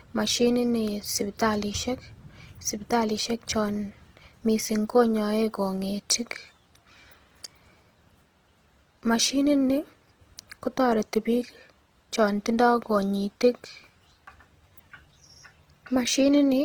moshinit nii sibitalisheek chon mising konyoee kongeetik, moshinit nii kootoreti biik chon tindoo konyiitik moshinit niih